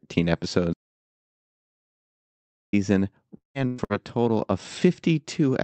13 episodes, season ran for a total of 52